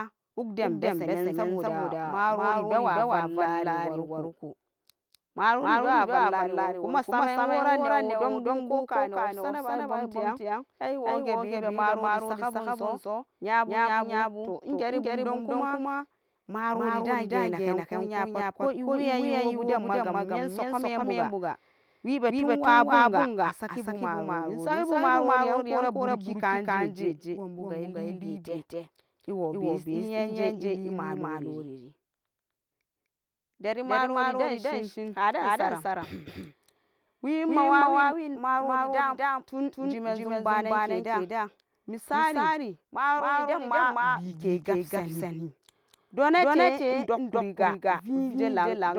pukden besemen saboda marori bewa vallare warko, marori bewa vallare warko masamen wora newodonbu koka newobsanaba ibomte'an pa iwobe ibama rori sagabunso nyabu-nyabu toh ingeki bum donbu kuma marori dan genaken nya pat ko iweyan iwobuden magam meso gomenbuga a sakibu marori, isagibu morori anko be burkika jeje gobuga ili bete, iwobe iyeje ili maroriri, deri marori denshin kadan saran hmm we mawawin marori da'a tun jiman zum bananke da'a misali marori danma beike gabsani do nate indok koriga veje lan